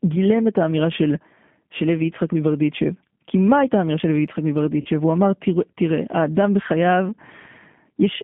גילם את האמירה של, של לוי יצחק מברדיצ'ב. כי מה הייתה האמירה של לוי יצחק מברדיצ'ב? הוא אמר, תראה, תראה, האדם בחייו, יש